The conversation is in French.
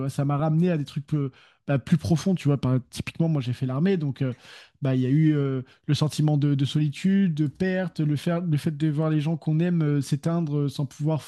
vois, ça m'a ramené à des trucs plus, bah, plus profonds, tu vois, par, typiquement moi j'ai fait l'armée, donc euh, bah il y a eu euh, le sentiment de, de solitude, de perte, le, faire, le fait de voir les gens qu'on aime euh, s'éteindre euh, sans pouvoir